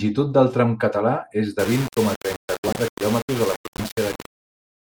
longitud del tram català és de vint coma trenta-quatre quilòmetres a la província de Lleida.